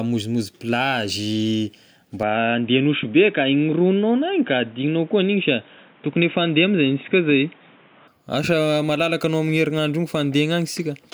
hamonzimonzy plazy ih mba handeha a Nosy Be kay, mirohononao any ka adinognao koa igny sha, tokony efa handeha ame izay agny isika za ih, ansa malalaky agnao amin'ny herinandro igny fa handeha ny agny isika.